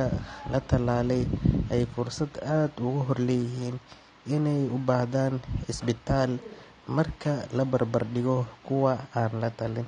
la talaalay ay fursad aad uga yar u leeyihiin inay u baahdaan cisbitaal marka la barbardhigo kuwa aan la tallaalin.